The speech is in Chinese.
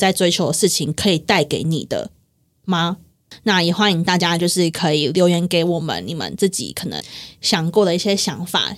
在追求的事情可以带给你的吗？那也欢迎大家就是可以留言给我们，你们自己可能想过的一些想法，